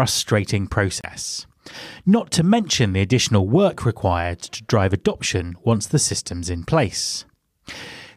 frustrating process, not to mention the additional work required to drive adoption once the system's in place.